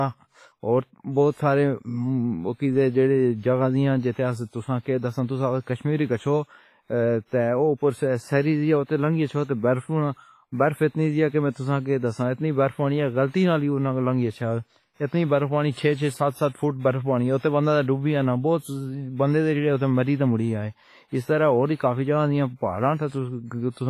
اور بہت سارے لوگوں کی جگہیں جتنی تُسے دس۔ تُس۔ کشمیری کچھوا ہو۔ پر سیری ہوتے ہی چھوڑتے برف۔ برف اتنی نہیں ہوتی کہ میں تُسا کے دس۔ اتنی برف ہونی غلطی نہ ہو نہ کوئی لگی ہو۔ اتنی برف چھے چھے سَت فُٹ برف۔ بندہ تو ڈوب گیا نا بُھوت بندے سے مَری تو مَری ہے۔ اِس طرح اور بھی کافی جگہ دیا۔ پہاڑ تو